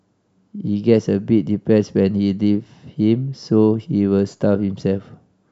he gets a bit depressed when he leave him so he will starve himself